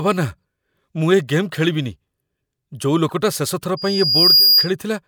ବାବା ନା, ମୁଁ ଏ ଗେମ୍ ଖେଳିବିନି । ଯୋଉ ଲୋକଟା ଶେଷଥର ପାଇଁ ଏ ବୋର୍ଡ ଗେମ୍ ଖେଳିଥିଲା